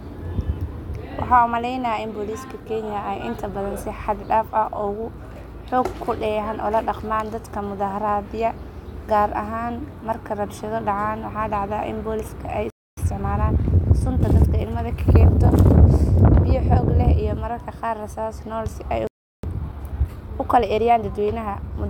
Waxaan u malaynayaa in booliska kenya ay inta badan si xad dhaaf ah oo xoog ku dheehan ula dhaqmaan dadka mudaaharaadaya gaar ahaan marka rabshado dhacaan. Waxaa dhacda in booliska ay isticmaalaan sunta dadka ilmada ka keenta, biyo xoog leh iyo mararka qaar rasaas nool si ay u kala eryaan dadweynaha